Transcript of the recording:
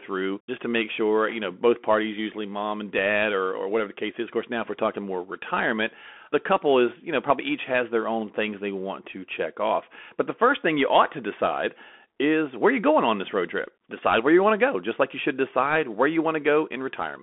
through just to make sure, you know, both parties, usually mom and dad or, or whatever the case is. Of course, now if we're talking more retirement, the couple is, you know, probably each has their own things they want to check off. But the first thing you ought to decide is where you are going on this road trip. Decide where you want to go, just like you should decide where you want to go in retirement.